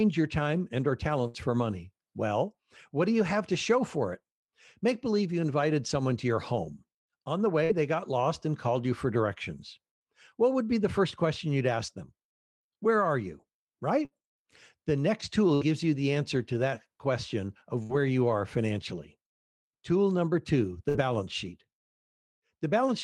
your time and or talents for money. Well, what do you have to show for it? Make believe you invited someone to your home. On the way, they got lost and called you for directions. What would be the first question you'd ask them? Where are you? Right? The next tool gives you the answer to that question of where you are financially. Tool number two, the balance sheet. The balance